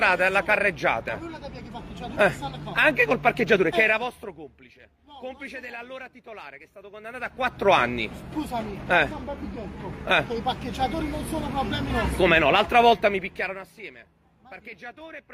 strada, alla carreggiata eh, anche col parcheggiatore, eh. che era vostro complice, no, complice dell'allora titolare, che è stato condannato a 4 anni. Scusami, eh. eh. i parcheggiatori non sono problemi nostri. Come no? L'altra volta mi picchiarono assieme. Ma parcheggiatore e